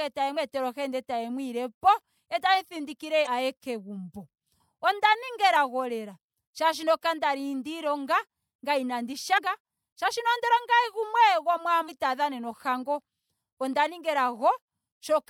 etaye mweetele ohenda etaye mwiilepo etayemu thindikile aye kegumbo. Onda ninga elago lela molwaashoka kandali ndiilonga. ngame inandi shanga molwaashoka andola ngame gumwe yomwaamboka kwali taya dhanenwa ohango. Onda ninga elago shoka